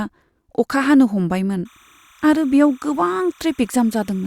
अखा हानो हमबायमोन आरो बेयाव गोबां ट्रेफिक जाम जादोंमोन।